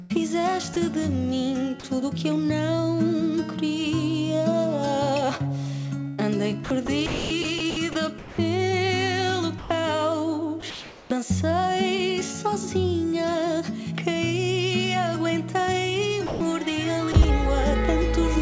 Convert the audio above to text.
Fizeste de mim tudo o que eu não queria. Andei perdida pelo caos, dancei sozinha, caí, aguentei, mordi a língua. Tantos